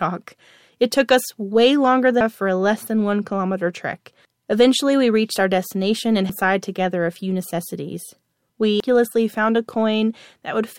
shock. It took us way longer than have for a less than one kilometer trek. Eventually, we reached our destination and inside to gather a few necessities. We miraculously found a coin that would